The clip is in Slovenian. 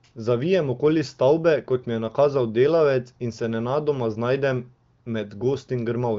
Zavijem okoli stavbe, kot mi je nakazal delavec, in se nenadoma znajdem med gostim grmovjem.